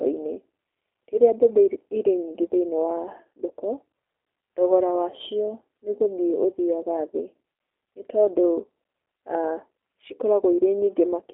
thoko-inĩ. Rĩrĩa mbembe irĩ nyingĩ thĩinĩ wa thoko, thogora wacio nĩ gũthiĩ ũthiaga thĩ nĩ tondũ cikoragwo irĩ nyingĩ